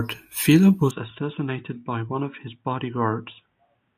Philip was assassinated by one of his bodyguards.